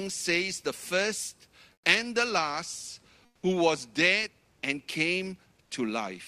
says the first and the last who was dead and came to life.